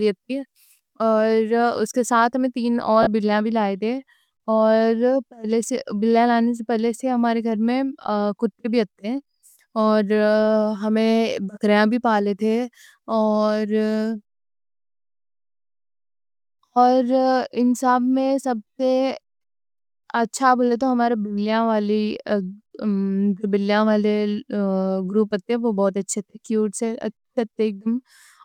اور اس کے ساتھ ہمنا تین اور بلیاں بھی لائے تھے۔ بلیاں لانے سے پہلے ہمارے گھر میں کتے بھی تھے۔ اور ہمنا بکریاں بھی پالے تھے۔ اور ان سب میں سب سے اچھا بولے تو ہم کوں بلیاں والا گروپ تھا، وہ بہت اچھے، کیوٹ سے تھے۔